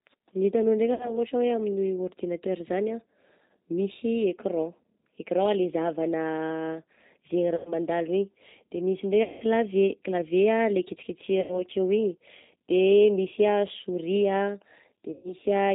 Ny itanao ndraika ohatra hoe amin'ny ordinateur zany ah, misy ecran, ecran le zahavagna zegny mandalo igny, de misy ndray clavier, clavier ah le kitikitianao akeo igny, de misy ah souris ah, de misy ah